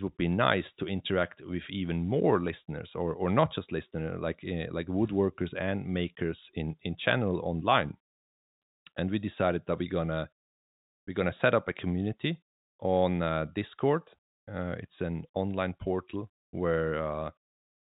would be nice to interact with even more listeners or or not just listeners like uh, like woodworkers and makers in in channel online and we decided that we're gonna we're gonna set up a community on uh, discord uh, it's an online portal where uh,